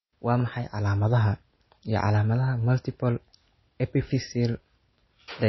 Waa maxay calaamadaha iyo calaamadaha Multiple epiphyseal